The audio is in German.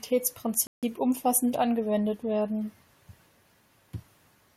Subsidiaritätsprinzip umfassend angewendet werden.